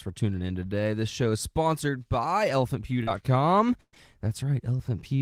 for tuning in today. This show is sponsored by ElephantPew.com. That's right,